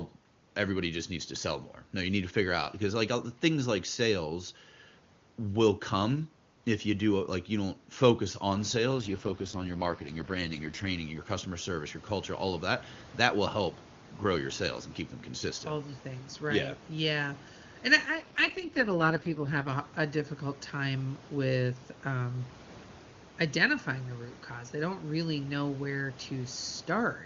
Everybody just needs to sell more. No, you need to figure out because like things like sales will come if you do like you don't focus on sales. You focus on your marketing, your branding, your training, your customer service, your culture, all of that. That will help grow your sales and keep them consistent. All the things, right? Yeah. yeah. And I, I think that a lot of people have a, a difficult time with um, identifying the root cause. They don't really know where to start.